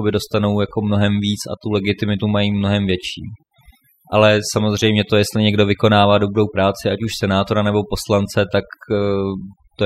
dostanou jako mnohem víc a tu legitimitu mají mnohem větší. Ale samozřejmě to, jestli někdo vykonává dobrou práci, ať už senátora nebo poslance, tak eh, to